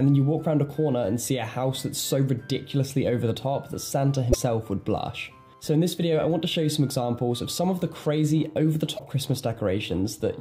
then you walk around a corner and see a house that's so ridiculously over the top that Santa himself would blush. So in this video, I want to show you some examples of some of the crazy, over-the-top Christmas decorations that